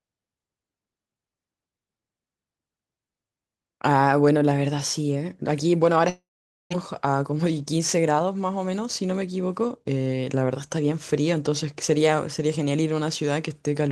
Ah, bueno, la verdad sí, ¿eh? Aquí, bueno, ahora estamos a como y 15 grados más o menos, si no me equivoco. Eh, la verdad está bien frío, entonces sería, sería genial ir a una ciudad que esté